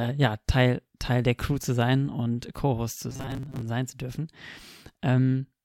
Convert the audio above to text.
äh, ja, Teil, Teil der Crew zu sein und Co-Host zu sein und sein zu dürfen. Ähm,